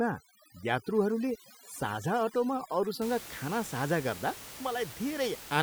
यात्रुहरूले साझा अटोमा अरूसँग खाना साझा गर्दा मलाई धेरै